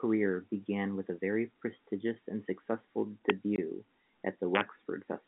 career began with a very prestigious and successful debut at the Wexford